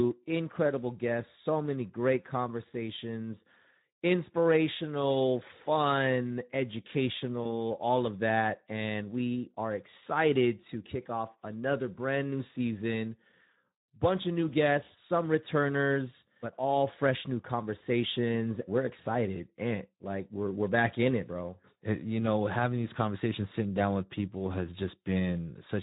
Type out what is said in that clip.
incredible guests, so many great conversations, inspirational, fun, educational, all of that. And we are excited to kick off another brand new season. Bunch of new guests, some returners but all fresh new conversations. We're excited and like we're we're back in it, bro. Eh, you know, having these conversations, sitting down with people has just been such